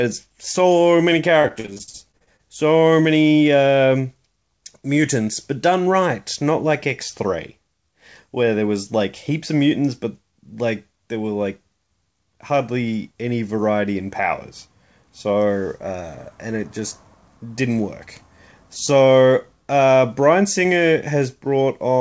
There's so many characters, so many um, mutants, but done right, not like X Three where there was like heaps of mutants, but like there were like hardly any variety in powers. So, uh, and it just didn't work. So, uh, Bryan Singer has brought